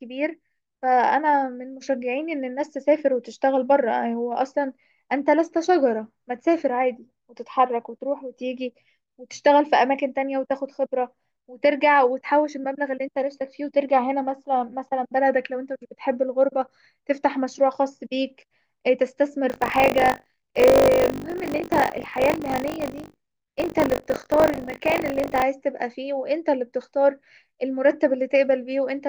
كبير فأنا من مشجعين إن الناس تسافر وتشتغل برا يعني هو أصلا أنت لست شجرة ما تسافر عادي وتتحرك وتروح وتيجي وتشتغل في أماكن تانية وتاخد خبرة وترجع وتحوش المبلغ اللي انت نفسك فيه وترجع هنا مثلا مثلا بلدك لو انت مش بتحب الغربة تفتح مشروع خاص بيك إيه، تستثمر في حاجة إيه، المهم ان انت الحياة المهنية دي انت اللي بتختار المكان اللي انت عايز تبقى فيه وانت اللي بتختار المرتب اللي تقبل بيه وانت